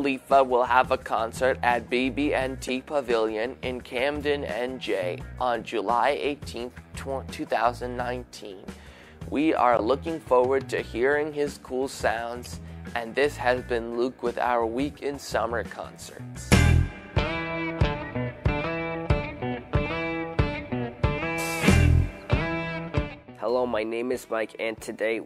Khalifa will have a concert at BB&T Pavilion in Camden, NJ on July 18, 2019. We are looking forward to hearing his cool sounds, and this has been Luke with our Week in Summer concerts. Hello, my name is Mike and today